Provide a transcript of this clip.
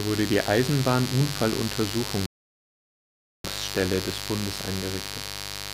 wurde die Eisenbahn-Unfalluntersuchungsstelle des Bundes eingerichtet.